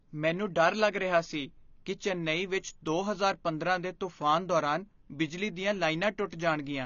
ਮੈਨੂੰ ਡਰ ਲੱਗ ਰਿਹਾ ਸੀ ਕੀ ਚੇਨੱਈ ਵਿੱਚ ਦੋ ਹਜ਼ਾਰ ਪੰਦਰਾਂ ਦੇ ਤੂਫਾਨ ਦੌਰਾਨ ਬਿਜਲੀ ਦੀਆਂ ਲਾਈਨਾਂ ਟੁੱਟ ਜਾਣਗੀਆਂ